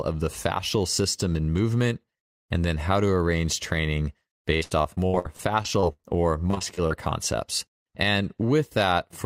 of the fascial system in movement and then how to arrange training based off more fascial or muscular concepts. And with that,